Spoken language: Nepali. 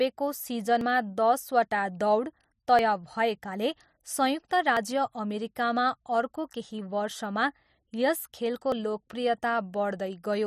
सिजनमा दसवटा दौड तय भएकाले संयुक्त राज्य अमेरिकामा अर्को केही वर्षमा यस खेलको लोकप्रियता बढ्दै गयो।